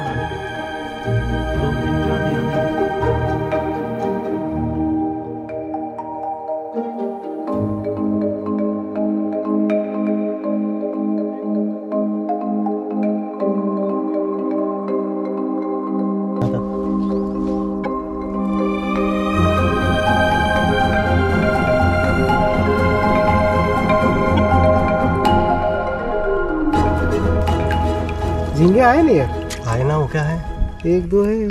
क्या है एक दो है